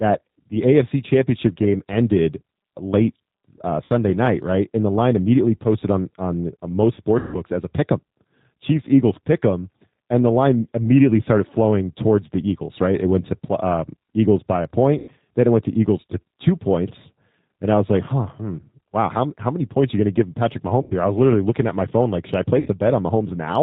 that the AFC Championship game ended late uh, Sunday night, right? And the line immediately posted on on uh, most sports books as a pick'em, Chiefs Eagles pick'em, and the line immediately started flowing towards the Eagles, right? It went to pl- uh, Eagles by a point, then it went to Eagles to two points, and I was like, huh, hmm, wow, how, how many points are you going to give Patrick Mahomes here? I was literally looking at my phone like, should I place a bet on Mahomes now?